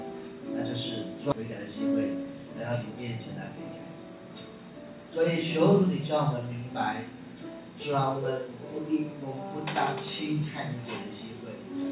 那就是抓悔改的机会，来到你面前来悔改。所以，求主你叫我们明白，求我们不我们不当轻看你给的机会，